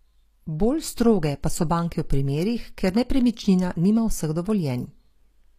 Bolj stroge pa so banke v primerih, kjer nepremičnina nima vseh dovoljenj.